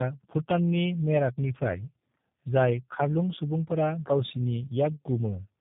भुटाननि मेराकनिफ्राय, जाय खारलुं सुबुंफोरा गावसिनि याक गुमो,